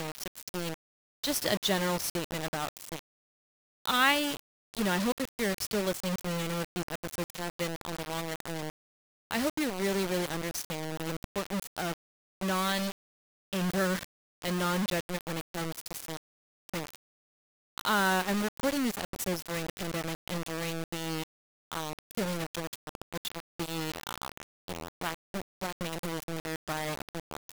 or 16, just a general statement about sleep. I, you know, I hope if you're still listening to me, I know these episodes have been on the longer end. I hope you really, really understand the importance of non anger and non judgment when it comes to sleep training. Uh, I'm recording these episodes during the pandemic and during the um, killing of George Floyd, which is the um, you know black black man who was murdered by a police